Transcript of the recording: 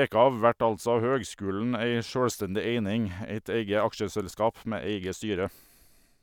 veke av vert altså høgskulen ei sjølvstendig eining , eit eige aksjeselskap med eige styre.